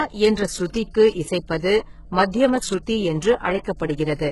என்ற ஸ்ருதிக்கு இசைப்பது மத்யம ஷ்ருதி என்று அழைக்கப்படுகிறது.